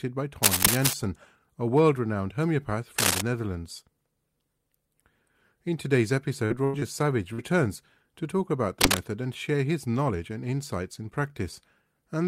by Ton Jansen, a world renowned homeopath from the Netherlands. In today's episode, Roger Savage returns to talk about the method and share his knowledge and insights in practice. And